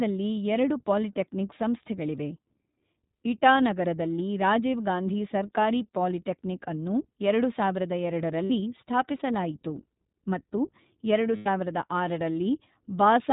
ಎರಡು ಪಾಲಿಟೆಕ್ನಿಕ್ ಸಂಸ್ಥೆಗಳಿವೆ: ಇಟಾನಗರದಲ್ಲಿ ರಾಜೀವ್ ಗಾಂಧಿ ಸರ್ಕಾರಿ ಪಾಲಿಟೆಕ್ನಿಕ್ ಅನ್ನು ಎರಡು ಸಾವಿರದ ಎರಡರಲ್ಲಿ ಸ್ಥಾಪಿಸಲಾಯಿತು ಮತ್ತು ಎರಡು ಸಾವಿರದ ಆರರಲ್ಲಿ